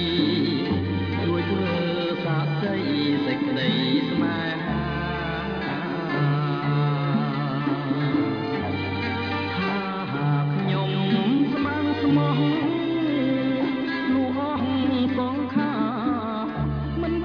ជួយធ្វើសាក់សីសេចក្តី